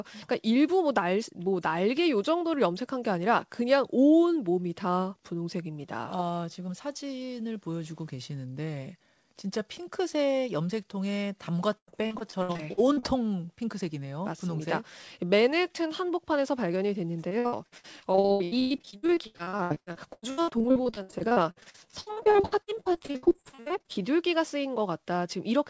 그러니까 일부 뭐날뭐 뭐 날개 요 정도를 염색한 게 아니라 그냥 온 몸이 다 분홍색입니다. 아, 지금 사진을 보여주고 계시는데 진짜 핑크색 염색통에 담갔다 뺀 것처럼 네. 온통 핑크색이네요. 맞습니다. 분홍색. 맨해튼 한복판에서 발견이 됐는데요. 어, 이 비둘기가 그러니까 구조한 동물보호단체가 성별 확인 파티의 소품에 비둘기가 쓰인 것 같다. 지금 이렇게